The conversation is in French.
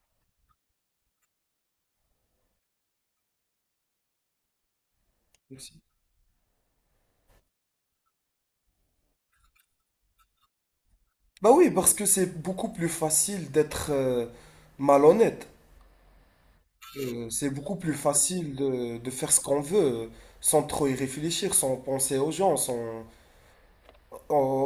Merci. Bah oui, parce que c'est beaucoup plus facile d'être euh, malhonnête. Euh, c'est beaucoup plus facile de, de faire ce qu'on veut euh, sans trop y réfléchir, sans penser aux gens, sans en-